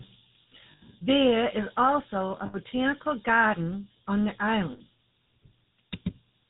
There is also a botanical garden on the island.